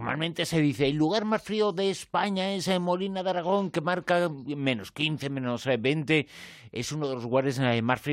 Normalmente se dice, el lugar más frío de España es Molina de Aragón, que marca menos 15, menos 20. Es uno de los lugares más fríos